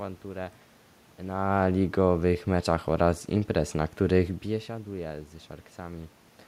awanturę na ligowych meczach oraz imprez, na których biesiaduje z Sharksami.